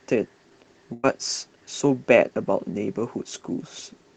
it what's so bad about neighbourhood schools